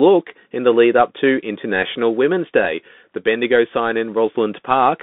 look in the lead up to International Women's Day. The Bendigo sign in Rosalind Park